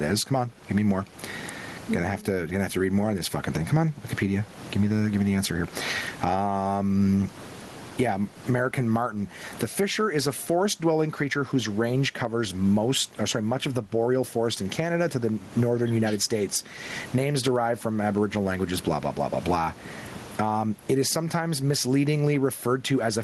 is. Come on, give me more. Gonna have mm-hmm. to gonna have to read more on this fucking thing. Come on, Wikipedia. Give me the give me the answer here. Um, yeah, American Marten. The fisher is a forest-dwelling creature whose range covers most, or sorry, much of the boreal forest in Canada to the northern United States. Names derived from Aboriginal languages. Blah blah blah blah blah. Um, it is sometimes misleadingly referred to as a